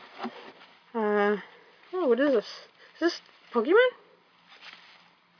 Uh, oh, what is this? Is this Pokemon?